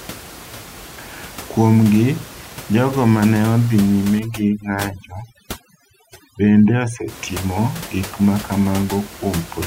Kuomgi, jogo ma ne odhi nyime gi ng’anjo bende osetimo gik ma kamago kuom